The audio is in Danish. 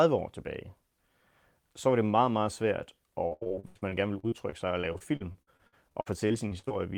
år tilbage, så var det meget, meget svært, og hvis man gerne vil udtrykke sig og lave film, og fortælle sin historie